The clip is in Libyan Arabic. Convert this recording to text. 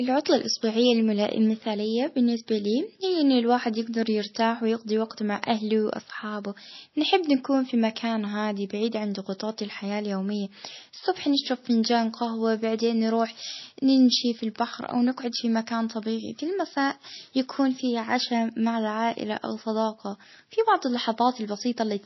اه عطلة أسبوعية مثالية تبدأ بجهوة في الصبح وفطور خفيف، اه جاعدة مع الأصحاب والعيلة، وبعدها هكي طلعك للبحر أو الريف في الليل مشاهدة فيلم واه